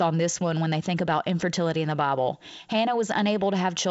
on this one when they think about infertility in the Bible. Hannah was unable to have